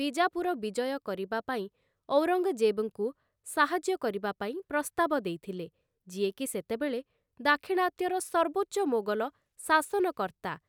ବିଜାପୁର ବିଜୟ କରିବା ପାଇଁ ଔରଙ୍ଗ୍‌ଜେବ୍‌ଙ୍କୁ ସାହାଯ୍ୟ କରିବା ପାଇଁ ପ୍ରସ୍ତାବ ଦେଇଥିଲେ, ଯିଏକି ସେତେବେଳେ ଦାକ୍ଷିଣାତ୍ୟର ସର୍ବୋଚ୍ଚ ମୋଗଲ ଶାସନକର୍ତ୍ତା